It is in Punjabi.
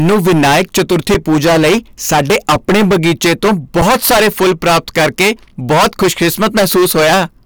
ਮੈਨੂੰ ਵਿਨਾਇਕ ਚਤੁਰਥੀ ਪੂਜਾ ਲਈ ਸਾਡੇ ਆਪਣੇ ਬਗੀਚੇ ਤੋਂ ਬਹੁਤ ਸਾਰੇ ਫੁੱਲ ਪ੍ਰਾਪਤ ਕਰਕੇ ਬਹੁਤ ਖੁਸ਼ਕਿਸਮਤ ਮਹਿਸੂਸ ਹੋਇਆ।